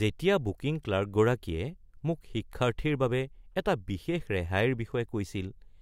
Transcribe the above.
যেতিয়া বুকিং ক্লাৰ্কগৰাকীয়ে মোক শিক্ষাৰ্থীৰ বাবে এটা বিশেষ ৰেহাইৰ বিষয়ে কৈছিল